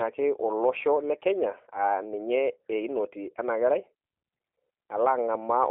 olosho le Kenya, ah ninye einoti ena kerai, ala ang'amaa